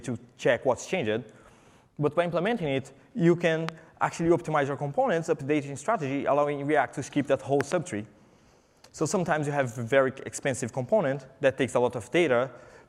to check what's changed. But by implementing it, you can actually optimize your components, updating strategy, allowing React to skip that whole subtree. So sometimes you have a very expensive component that takes a lot of data,